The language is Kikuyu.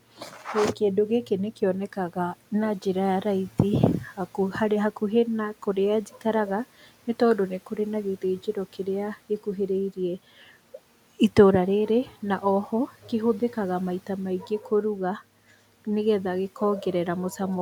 Kĩndũ gĩkĩ nĩkĩonekaga na njĩra ya raithi hakũhĩ na kurĩa njikaraga nĩ tondũ nĩkũrĩ na gĩthĩnjĩro kĩrĩa gĩkuhĩrĩirie itũra rĩrĩ na oho kĩhũthĩkaga maita maingĩ kũruga nĩgetha gĩkongerera mũcamo